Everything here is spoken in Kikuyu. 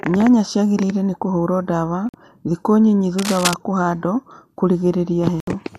Nyanya ciagĩrĩirwo nĩ kũhũrwo ndawa thĩkũ nyinyi thutha wa kuhandwo kũrigĩrĩria heho.